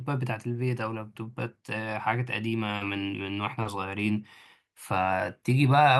بتاعة البيت أو لابتوبات آه حاجات قديمة من من وإحنا صغيرين فتيجي بقى